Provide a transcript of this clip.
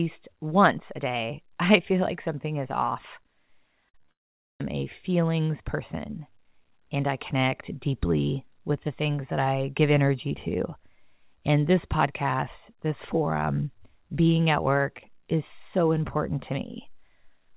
least once a day, I feel like something is off. a feelings person and I connect deeply with the things that I give energy to. And this podcast, this forum, being at work is so important to me,